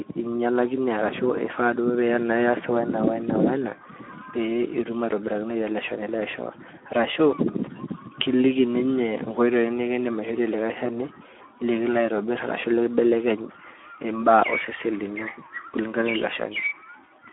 inyalakine olchani ashu inji ifaa pias ena o ena pee kitum aitobirakinoyu ele Shani laishoo. Arashu kiliki ninye nkoitoi